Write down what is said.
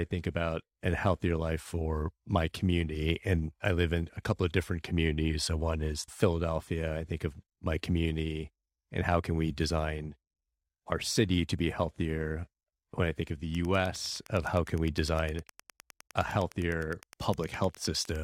think about a healthier life for my community. And I live in a couple of different communities. So one is Philadelphia. I think of my community and how can we design our city to be healthier when I think of the US, of how can we design a healthier public health system.